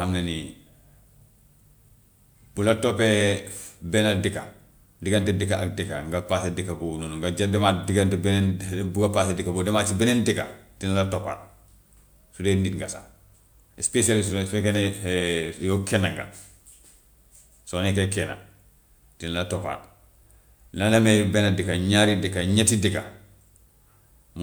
xam ne nii bu la toppee benn dëkka diggante dëkk ak dëkka nga paase dëkk boobu noonu nga jë- demaat diggante beneen dëkk boo paasee dëkk boobu demaat si beneen dëkka dina la toppa su dee nit nga sax especially su fekkee ne yow kenn nga soo nekkee kenna dina la toppa na la may benn dëkk ñaari dëkk ñetti dëkka, mu